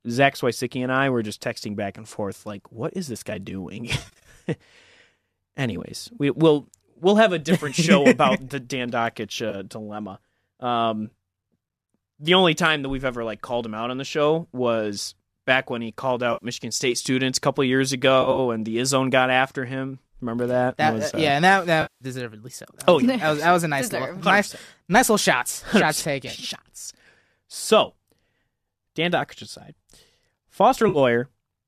Zach Swisicki and I were just texting back and forth like, what is this guy doing? Anyways, we will we'll have a different show about the Dan Dakich uh, dilemma. Um, the only time that we've ever like called him out on the show was back when he called out Michigan State students a couple years ago, and the Izzone got after him. Remember that? that was, uh, yeah, and that that deservedly so. That oh, was, yeah. that was that was a nice little, nice Nice little shots. Shots taken. Shots. So, Dan Dakich aside, Foster Loyer